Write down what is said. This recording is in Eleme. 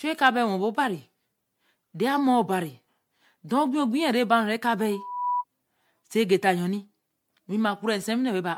chu e ka baí wen bo obarí, dan a nur obari, dan okpi okpí re bar ru eka baí oso ege ta yon ni, wi ma ku re sie wine wen